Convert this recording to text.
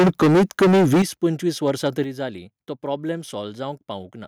पूण कमीत कमी वीस पंचवीस वर्सां तरी जाली, तो प्रोब्लम सोल्व जावंक पावूंक ना.